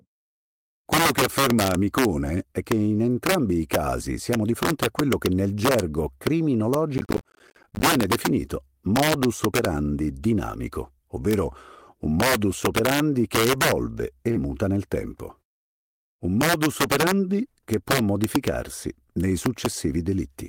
Quello che afferma Amicone è che in entrambi i casi siamo di fronte a quello che nel gergo criminologico viene definito modus operandi dinamico, ovvero un modus operandi che evolve e muta nel tempo. Un modus operandi che può modificarsi nei successivi delitti.